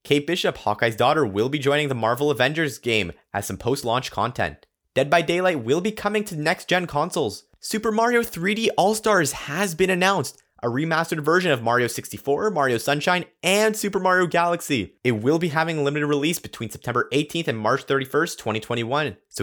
Kate Bishop, Hawkeye's daughter, will be joining the Marvel Avengers game as some post launch content. Dead by Daylight will be coming to next gen consoles. Super Mario 3D All Stars has been announced, a remastered version of Mario 64, Mario Sunshine, and Super Mario Galaxy. It will be having a limited release between September 18th and March 31st, 2021, so